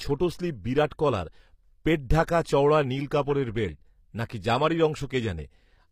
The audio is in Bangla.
ছোটো স্লীভ বিরাট কলার, পেটঢাকা চওড়া নীল কাপড়ের বেল্ট নাকি জামারই অংশ কে জানে